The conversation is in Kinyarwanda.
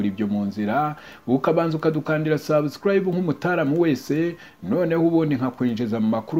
ibyo mu nzira ukabanza ukadukandira sabusikarayibu nk'umutaramu wese noneho ubundi nkakwinjiza mu makuru